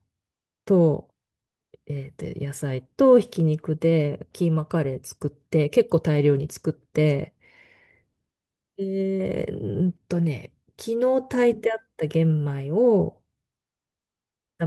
と、えーと、野菜とひき肉でキーマカレー作って、結構大量に作って、えーんとね、昨日炊いてあった玄米を、炒